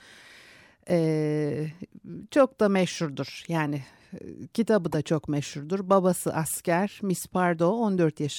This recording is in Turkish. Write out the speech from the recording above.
Ee, çok da meşhurdur yani e, kitabı da çok meşhurdur. Babası asker Miss Pardo 14